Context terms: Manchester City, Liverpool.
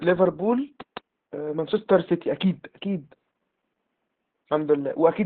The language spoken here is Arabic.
ليفربول آه، مانشستر سيتي اكيد اكيد الحمد لله واكيد